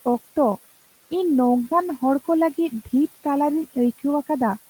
ᱚᱠᱛᱚ, ᱤᱧ ᱱᱚᱝᱠᱟᱱ ᱦᱚᱲᱠᱚ ᱞᱟᱹᱜᱤᱫ ᱰᱷᱤᱯ ᱛᱟᱞᱟᱨᱮᱧ ᱟᱹᱭᱠᱟᱹᱣ ᱟᱠᱟᱫᱟ